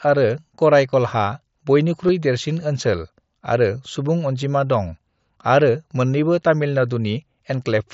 आरो काराईकलहा बयनिख्रुइ देरसिन ओनसोल आरो सुबुं अनजिमा दं आरो मोन्नैबो तमिलनाडुनि एनक्लेभफोर।